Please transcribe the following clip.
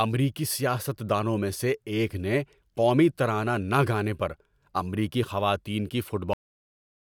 امریکی سیاست دانوں میں سے ایک نے قومی ترانہ نہ گانے پر امریکی خواتین کی فٹ بال